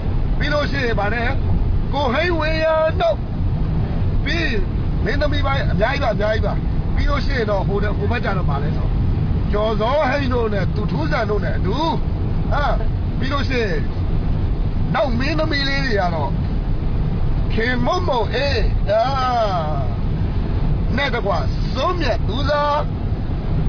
ပြီးလို့ရှိရင်ဗာနဲ့ကိုဟိဝေယတော့ပြီးမင်းသမီးပိုင်းအများကြီးပါအများကြီးပါပြီးလို့ရှိရင်တော့ဟိုတဲ့ဟိုဘက်ကျတော့ပါလဲဆိုကျော်စောဟိတို့နဲ့သူထူးဆန်တို့နဲ့အတူဟာပြီးလို့ရှိရင်နောက်မင်းသမီးလေးတွေကတော့ခင်မုံမုံအေးအာနဲ့တကွာစုံးမြတ်သူစား